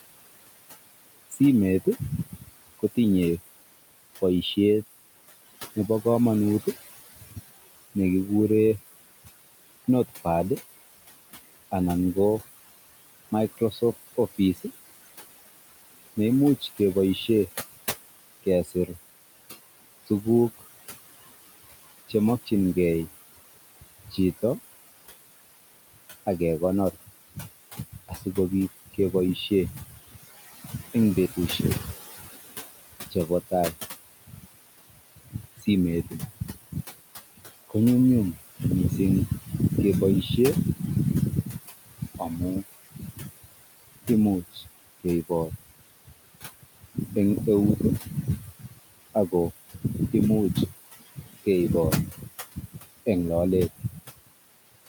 Simet kotinye boisiet nebo komonut nekikure Notepad anan ko Microsoft Office neimuch keboisie